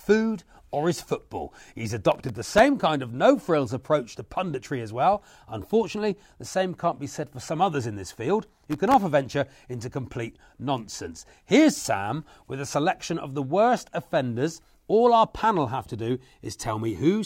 food or his football. He's adopted the same kind of no frills approach to punditry as well. Unfortunately, the same can't be said for some others in this field who can often venture into complete nonsense. Here's Sam with a selection of the worst offenders. All our panel have to do is tell me who